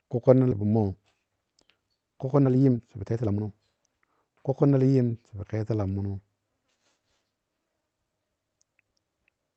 kʊ kʊ nəl təbɔ mou, kʊ kʊ nəl yɨm səbɔ tetəlam mʊnɔ, kʊ kʊ nəl yɨm səbɔ ketəlam mʊnɔ.